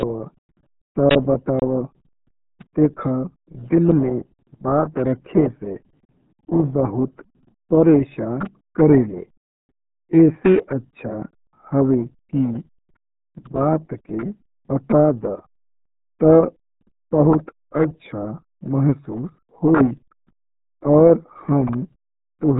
हवा ता बतावा। सेखा दिल में बात रखे से ऊ बहुत परेशान करेलें एसे अच्छा हवे कि बात के बता दे ता बहुत अच्छा महसूस होई और हम